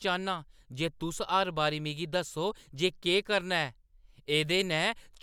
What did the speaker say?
चाह्न्नां जे तुस हर बारी मिगी दस्सो जे केह् करना ऐ। एह्दे नै